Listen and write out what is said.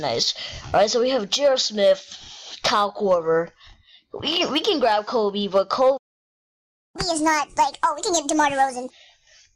nice. All right, so we have J.R. Smith, Kyle Korver. We we can grab Kobe, but Kobe is not like oh we can get Demar Derozan.